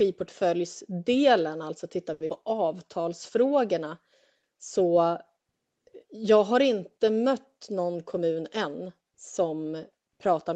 energiportföljsdelen, alltså tittar vi på avtalsfrågorna, så jag har inte mött någon kommun än som pratar